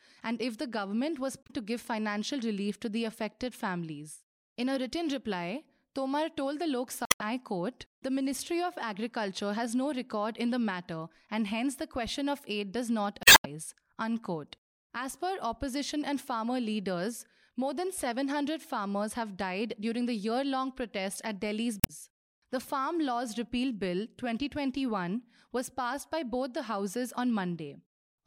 and if the government was to give financial relief to the affected families. In a written reply, Tomar told the Lok Sabha, I quote, The Ministry of Agriculture has no record in the matter, and hence the question of aid does not arise. Unquote. As per opposition and farmer leaders, more than 700 farmers have died during the year long protest at Delhi's borders. The Farm Laws Repeal Bill 2021 was passed by both the houses on Monday.